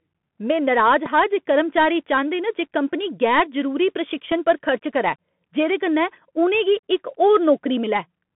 में नराज हा जे कर्मचारी चांह्‌दे न जे कंपनी गैर जरूरी प्रशिक्षण पर खर्च करै जेह्‌दे कन्नै उ'नें गी इक होर नौकरी मिलै।